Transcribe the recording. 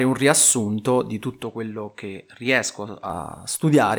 un riassunto di tutto quello che riesco a studiare